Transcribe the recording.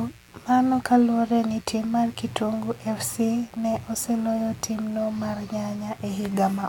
kaluwore ni tim mar Kitungu Fc ne oseloyo tim no mar Nyanya e higa ma